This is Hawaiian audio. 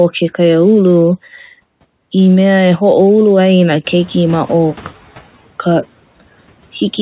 ke kaiāulu I mea e hoʻoulu ai i nā keiki ma o ka hiki